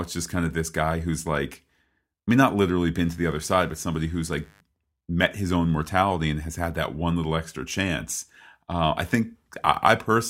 it's just kind of this guy who's like I mean not literally been to the other side but somebody who's like met his own mortality and has had that one little extra chance. Uh, I think I, I personally